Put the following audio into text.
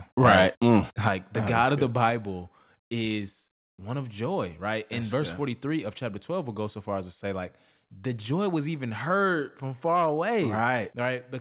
Right. right? Mm. Like the God of good. the Bible is one of joy, right? in verse good. 43 of chapter 12 will go so far as to say, like, the joy was even heard from far away. Right. Right.